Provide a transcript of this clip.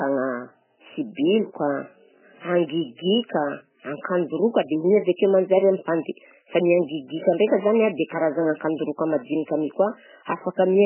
sibiloka, angigika, akandoroka dia igny avy akeo manjary ampandy fa ny angigika ndraika zany a de karazagna kandoroka madinika mi koa, afaka miaigna